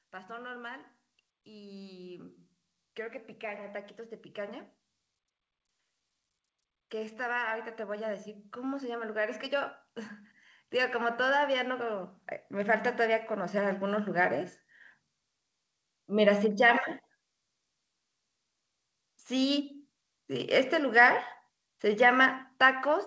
pastor normal y creo que picaña, taquitos de picaña que estaba, ahorita te voy a decir cómo se llama el lugar. Es que yo, digo, como todavía no, eh, me falta todavía conocer algunos lugares. Mira, se llama, sí, sí, este lugar se llama Tacos